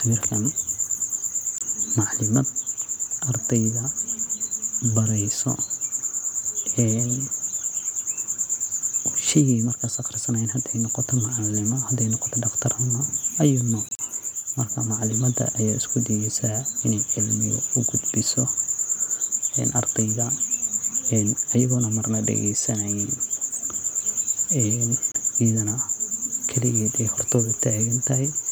sawirkan macalimaad ardeyda bareyso shegyi ey markas baranayaan hadey ahato macalinimo hadey noqoto daqtarnimo ayu nooc. Marka macalimada aya iskudaeyso in ey ugudbiso ardeyga iyago marba dageysaneynin iyadana kaligod hor tagan tahay